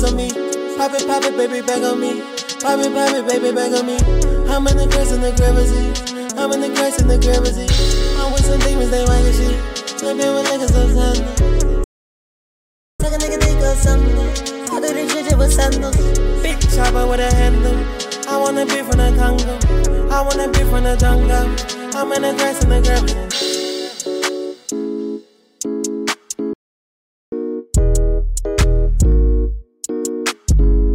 on me. Pop it, pop it, baby, back on me. Pop it, pop it, baby, back on me. I'm in the grass and the gravity. I'm in the grass and the gravity. I'm with some demons, they wanking shit. Let me with niggas of thunder. Take a nigga dick or something. I do this shit with sandals. Big chopper with a handle. I wanna be from the Congo. I wanna be from the jungle. I'm in the grass and the gravity.